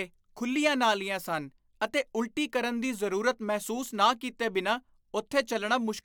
ਖੁੱਲ੍ਹੀਆਂ ਨਾਲੀਆਂ ਸਨ ਅਤੇ ਉਲਟੀ ਕਰਨ ਦੀ ਜ਼ਰੂਰਤ ਮਹਿਸੂਸ ਨਾ ਕੀਤੇ ਬਿਨਾਂ ਉੱਥੇ ਚੱਲਣਾ ਮੁਸ਼ਕਲ